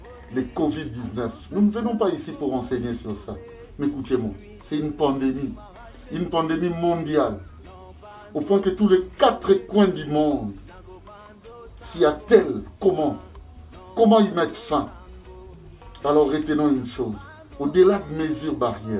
Le Covid-19, nous ne venons pas ici pour enseigner sur ça. Mais écoutez-moi, c'est une pandémie, une pandémie mondiale, au point que tous les quatre coins du monde s'y attellent. Comment Comment y mettre fin Alors retenons une chose, au-delà de mesures barrières,